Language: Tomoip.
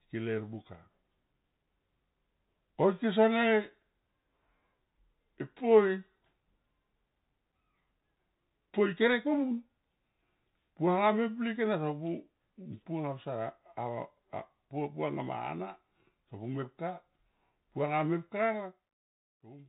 ke ler buka ko ike sene ipoi poi kere komun puanga meblik ena som pu anga sa, a pu anga ma hana sopu mepka, puanga mepka na sompu